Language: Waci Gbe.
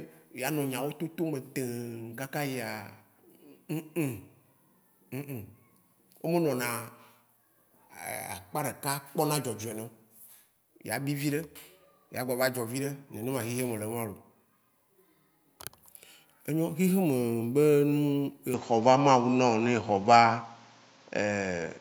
yeanɔ nyawo toto me teee kaka yia oun oun wo me nɔna akpa ɖeka kpɔna dzɔdzɔe nɛ o. Ya bi viɖe, ya gba va dzɔ viɖe. Nenema xixime le yema loo. Enyo, xixeme be nu ye xɔ va, Mawu na wò ne exɔ va,